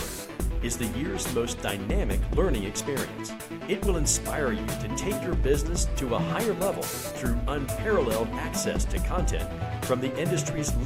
is the year's most dynamic learning experience. It will inspire you to take your business to a higher level through unparalleled access to content from the industry's